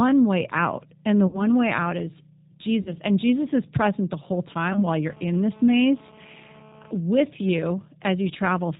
one way out. And the one way out is Jesus. And Jesus is present the whole time while you're in this maze with you as you travel